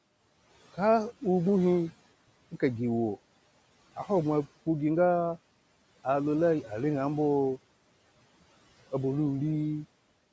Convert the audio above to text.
ka ubinhi a kagi wo ahogbren kpo gi ŋga nga alu la arenŋhambo aba rarila